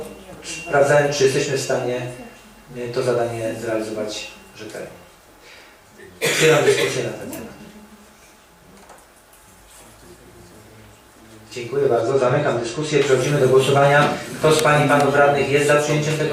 sprawdzając, czy jesteśmy w stanie e, to zadanie zrealizować rzetelnie. Otwieram dyskusję na ten temat. Dziękuję bardzo. Zamykam dyskusję. Przechodzimy do głosowania. Kto z Pań i Panów Radnych jest za przyjęciem tego